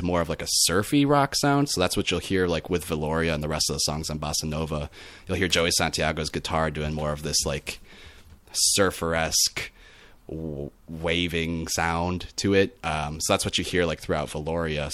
more of like a surfy rock sound. So that's what you'll hear like with Velouria and the rest of the songs on Bossa Nova. You'll hear Joey Santiago's guitar doing more of this like surfer esque w- waving sound to it. Um, so that's what you hear like throughout Velouria